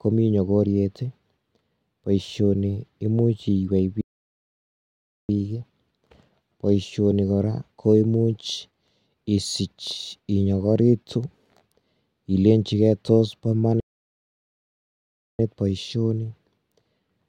komi nyokoriet boisioni imuch iywei bik boisioni kora koimuch isich inyokoritu ilenjigei tos bomanit boisioni.